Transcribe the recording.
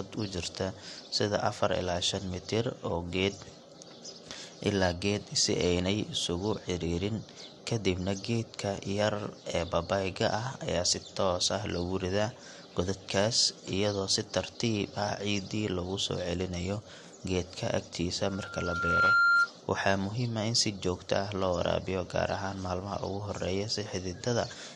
ujirta sida afar ilaa shan mitir oo geed ila geed si aay san iskuugu cariirin kadibna geedka yar ee babayda ayaa si toos ah lagu dari gododkaas ayado si tartiib ah ciidki lagu soo celinaayo geedka aktiisa marka labeero, waxaa muhiim ah in si joogta ah loo waraabiyo gaar ahaan malmaha ugu uhoreya si xididaha.